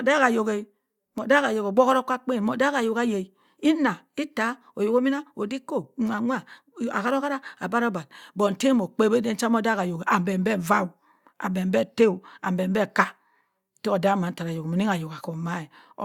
ayok-a, mo daaki ayok-a obokuro ka akpen odaak ayok ka yann inna itte oyo binna oyo dikop nwa-nwa ari-arara abari-obar dong ta mo pawi aden cha no daaki ayok epenper va epenper atta epenper akka ta odam man-thara ayok monni ayok okka omma-a